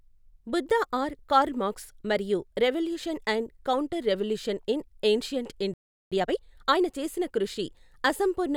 Buddha or Karl Marx మరియు revolution and counter revolution in ancient India పై ఆయన చేసిన కృషి అసంపూర్ణంగా